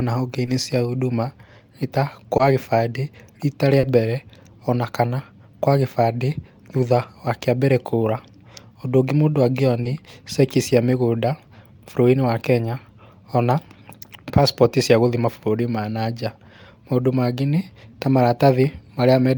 honge-inĩ cia Huduma nĩ ta kuoya gĩbandĩ rita rĩa mbere o na kana kuoya gĩbandĩ thutha wa kĩa mbere kũũra. Ũndũ ũngĩ mũndũ angĩoya nĩ ceki cia mĩgũnda bũrũri-inĩ wa Kenya,o na pasipoti cia gũthiĩ mabũrũri ma na nja. Maũndũ mangĩ nĩ ta maratathi marĩa